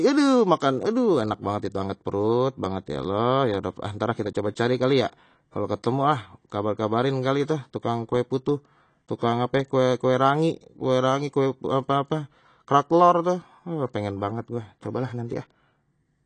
aduh makan aduh enak banget itu anget perut banget ya allah ya rabb ah, entar ah kita coba cari kali ya. Kalau ketemu ah kabar-kabarin kali tu tukang kue putu, tukang ape kue kue rangi, kue rangi kue apa ape, kerak telor tu huh pingin banget gue, cobalah nanti ah.